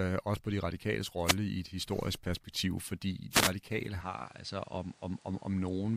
øh, også på de radikales rolle i et historisk perspektiv, fordi de radikale har altså om, om, om, om nogen